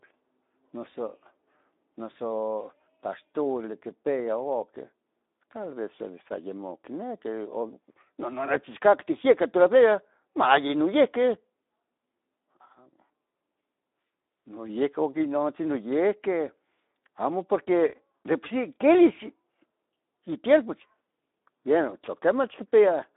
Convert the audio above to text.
noso, noso caxtuli quipia oqui tal vez bilis ayamo quinequi o noso, nononah nechitzcaltih yequi toravia mayinoyihqui amo noyihqui oquinotz, noyihqui, amo porqui de por si quilis itielpoch, bieno tla quemach quipia